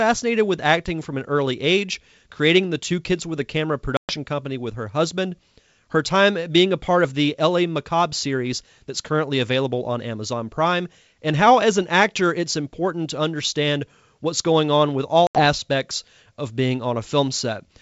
fascinated with acting from an early age, creating the Two Kids with a Camera production company with her husband, her time being a part of the LA Macabre series that's currently available on Amazon Prime, and how, as an actor, it's important to understand what's going on with all aspects of being on a film set.